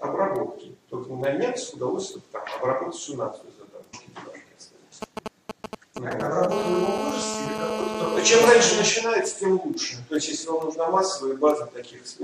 обработки. Только на немцев удалось там, обработать всю нацию рожки не должны а Обработка в любом возрасте или какой-то другой? Ну, чем раньше начинается, тем лучше. То есть, если вам нужна массовая база таких